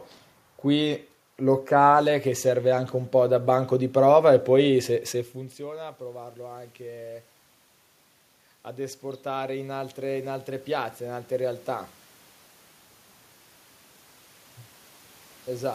qui locale che serve anche un po' da banco di prova e poi se, se funziona provarlo anche ad esportare in altre, in altre piazze, in altre realtà. Esatto,